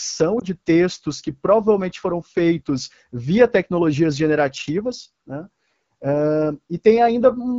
detecção de textos que provavelmente foram feitos via tecnologias generativas, né? Uh, e tem ainda um